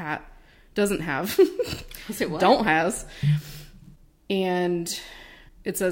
ha, doesn't have don't has and it says